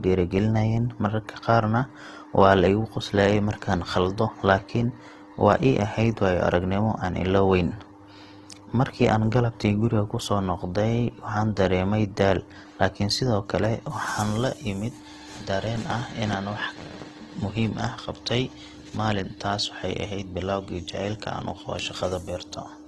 dhiirrigelinayeen, mararka qaarna waa la iga qoslayay markaan khaldo, laakiin waa ii ahayd waayo-aragnimo aan illoweyn. Markii aan galabtii guriga kusoo noqday waxaan dareemayay daal, laakiin sidoo kale waxaan la imid dareen ah inaan wax muhiim ah qabtay. Maalintaas waxay ahayd bilowgii jacaylka aan u qabo shaqada beerta.